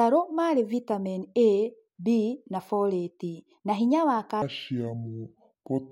marĩ vitamin A, B na folate na hinya wa cashiamu,